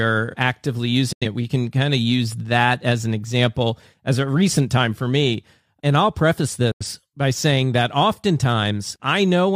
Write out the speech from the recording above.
are actively using it, we can kind of use that as an example as a recent time for me. And I'll preface this by saying that oftentimes I know when